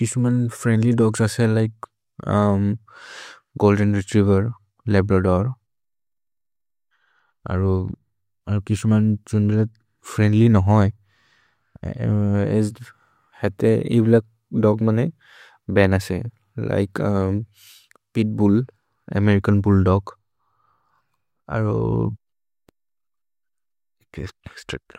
किशुमन् friendly dogs असे like golden retriever, Labrador. अरो किशुमन् छुन्दिल फ्रिएन्द्ल्य् नहोय्। हेते एव्लक् दोग् मने बेने असे। Like pit bull, American bulldog. अरो। इकैसे स्त्रिप्